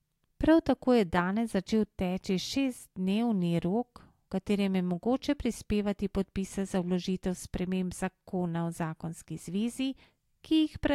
Prav tako je danes začel teči šestdesetdnevni rok, v katerem je mogoče prispevati podpise za vložitev sprememb zakona o zakonski zvezi, ki jih